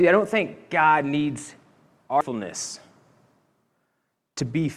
I don't think God needs our faithfulness to be